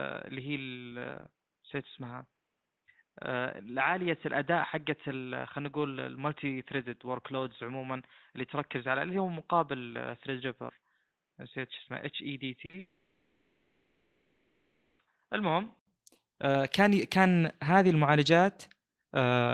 اللي هي آه، نسيت اسمها آه، عاليه الاداء حقت خلينا نقول المالتي ثريدد ورك لودز عموما اللي تركز على اللي هو مقابل ثريد آه، جيبر نسيت شو اسمه اتش اي دي تي المهم آه، كان كان هذه المعالجات